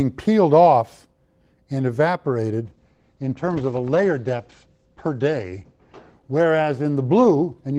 peeled off and evaporated in terms of a layer depth per day, whereas in the blue, and